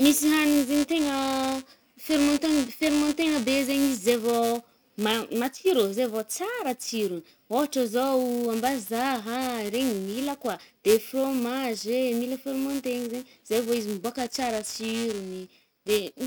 Misy hanigny zaigny tegna fermenténa-fermenter-na be zagny izy zay vô < ma-matsiro ô, zay vô tsara tsirony. Ôhatra zao ambazaha ah regny mila koà. De fromage eh mila fermenter-na zay, zay vô izy mibôka tsara ny tsirony de